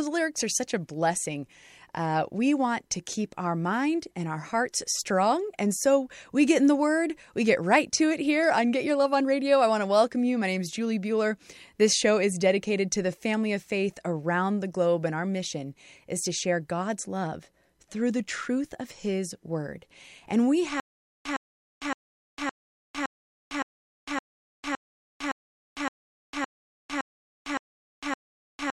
lyrics are such a blessing. Uh, we want to keep our mind and our hearts strong. And so we get in the Word, we get right to it here on Get Your Love on Radio. I want to welcome you. My name is Julie Bueller. This show is dedicated to the family of faith around the globe, and our mission is to share God's love through the truth of His Word. And we have